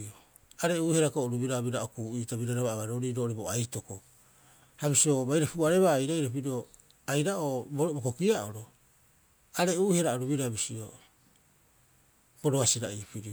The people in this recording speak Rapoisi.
Are'uihara hioko'i biraa okuu'iita biraraba abaroorii bo aitoko. Ha bisio baire pu'areba airaire pirio aira'oo bo kokia'oro are'uihara oru biraa bisio bo roasira iipiro,